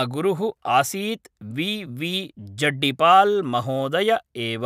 गुरुः आसीत् V V Jaddipal महोदय एव